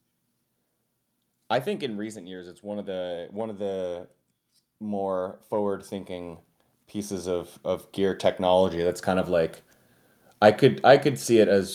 I think in recent years it's one of the one of the more forward thinking pieces of, of gear technology that's kind of like I could I could see it as